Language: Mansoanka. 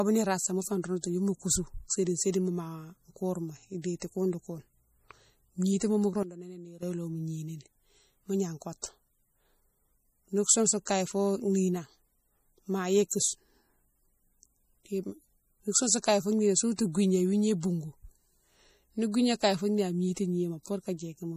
gnobéni rastama mo fé roundoutouma nimo kousou sédi sédima ma kourma déti koune di koune gnitima mo roundouni ni niroma ilome gnini ni mo gna kotou, ni sousoune kagne fo ninan, ma yike, ni sousoune kaye fo ninan surtout gouilgna, iwigna boungou, ni gouilgna kaye fo ni an gnity gnima fo ka djétini.